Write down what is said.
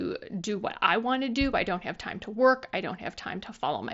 do what I want to do. I don't have time to work. I don't have time to follow my